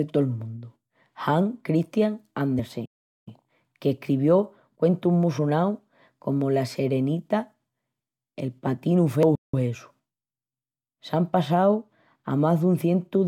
tol mundu, Hans Christian Andersen, qu'escrevió cuentus mu sonaus comu La Serenina, El patinu feu i tous essus. S'án passau a más dun cientu